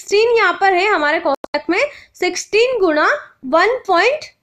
यहाँ पर है हमारे कोष्टक में 16 गुणा